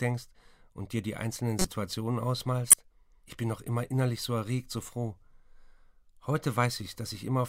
und dir die einzelnen Situationen ausmalst? Ich bin noch immer innerlich so erregt, so froh. Heute weiß ich, dass ich immer auf